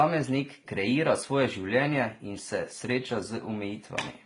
Posameznik kreira svoje življenje in se sreča z omejitvami.